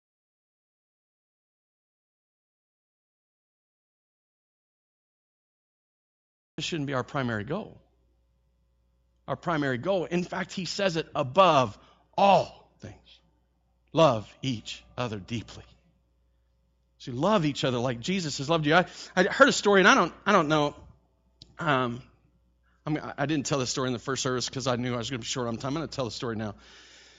just shouldn't be our primary goal. Our primary goal, in fact, he says it above all things love each other deeply. So love each other like Jesus has loved you. I, I heard a story, and I don't, I don't know. Um, I, mean, I didn't tell this story in the first service because I knew I was going to be short on time. I'm going to tell the story now.